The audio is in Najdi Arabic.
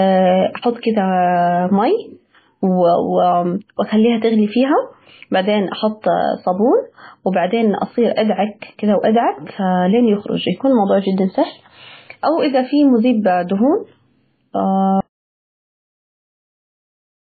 أحط كده مي و و و اخليها تغلي فيها، بعدين أحط صابون، وبعدين أصير أدعك كده وأدعك لين يخرج، يكون الموضوع جداً سهل، أو إذا في مزيب دهون، يعني